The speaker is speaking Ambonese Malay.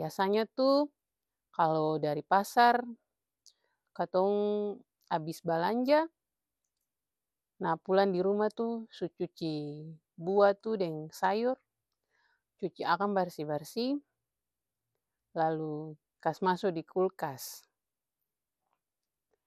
Biasanya tuh kalu dari pasar, katong abis balanja nah pulang diruma tuh sucuci bua tuh deng sayor, cuci akang barsi-barsi lalu kas maso dikulkas,